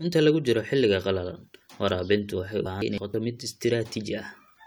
Inta lagu jiro xilliga qallalan, waraabintu waxay u baahan tahay inay noqoto mid istiraatiiji ah.